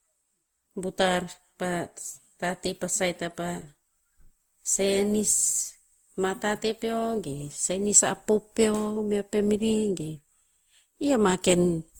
Butar pa tate pa saet apa senis, ma tate peo ge senis a pop peo mea pemiri ge. I ama ken